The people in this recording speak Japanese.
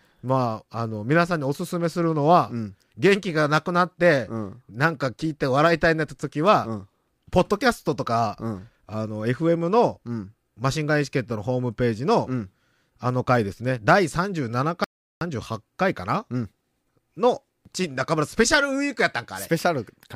まあ、あの、皆さんにおすすめするのは、うん、元気がなくなって、うん、なんか聞いて笑いたいなって時は、うん、ポッドキャストとか、うん、あの、FM の、マシンガンエチケットのホームページの、あの回ですね、第37回38回かな、の、ち中村スペシャルウィークやったんか、あれ。スペシャルか